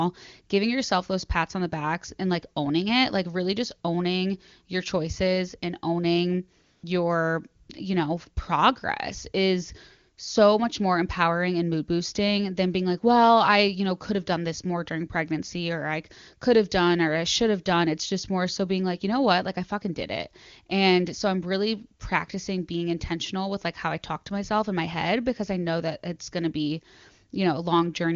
giving yourself those pats on the backs and like owning it, like really just owning your choices and owning your, you know, progress is so much more empowering and mood boosting than being like, well, I, you know, could have done this more during pregnancy or I could have done or I should have done. It's just more so being like, you know what? Like I fucking did it. And so I'm really practicing being intentional with like how I talk to myself in my head because I know that it's going to be you know, a long journey